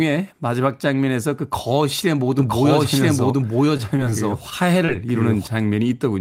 마지막 장면에서 그 거실에 모두 모여 자면서 그 화해를 이루는 장면이 있더군요.